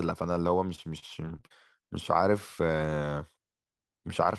فانا اللي هو مش مش مش عارف آه، مش عارف